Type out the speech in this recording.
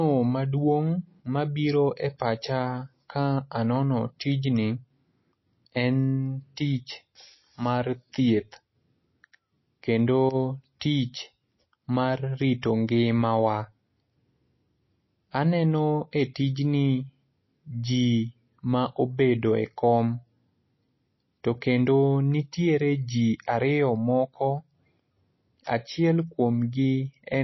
maduong' mabiro e pacha ka anono tijni en tich mar thieth, kendo tich mar rito ngimawa. Aneno e tijni ji ma obedo e kom, to kendo nitiere ji ariyo moko, achiel kuomgi en